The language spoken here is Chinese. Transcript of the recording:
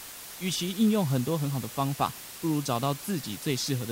与其应用很多很好的方法，不如找到自己最适合的